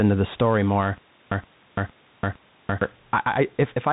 into the story more. Short. I, I, if, if I